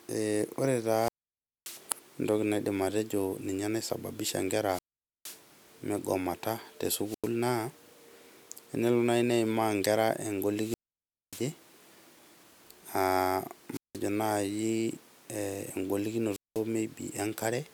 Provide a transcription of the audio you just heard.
Ee ore entoki naidim atejo ninyenaisababisha inkere migomata tesukul naa tenelo nai neimaa inkera engolikinoto aa matejo nai engolikinoto maybe enkare